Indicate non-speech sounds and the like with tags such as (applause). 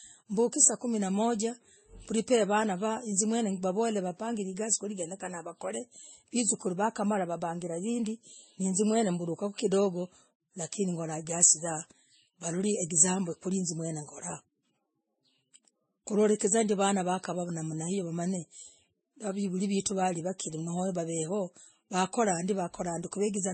n (hesitation) pripeeh, vanaa vaa, hiz (hesitation) mwene. wabagil (hesitation) igasii genyekana. wakore, visukuruu, wakamalah. wabangegilah. higii. na hiz (hesitation) mwene dukaku. kidogo, lakini walore igasii neee. yangolah, kudukiza ndio vaanah. namahiyo, wamanyane vavivulii. vyetu. waveyoo. wakorah ndiii was warandii kwegizaa.